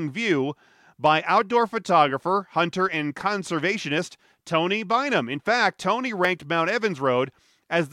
view by outdoor photographer, hunter, and conservationist Tony Bynum. In fact, Tony ranked Mount Evans Road as